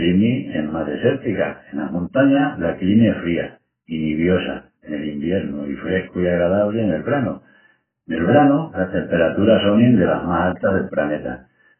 climi es más desértica. Enas montañas, la climi es fría i nievosa nel iviernu, i frescu i agradabli nel branu. Nel branu, las temperaturas sonin delas más altas del planeta